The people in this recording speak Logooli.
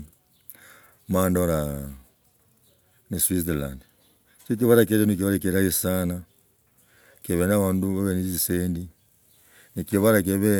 mandoa ne switzerlands sichira kibala hikio ne kibala kirahi sana. Kiba na abandu baiba netzisenli ne kibala kaha